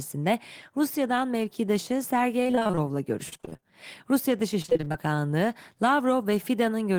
öncesinde Rusya'dan mevkidaşı Sergey Lavrov'la görüştü. Rusya Dışişleri Bakanlığı, Lavrov ve Fidan'ın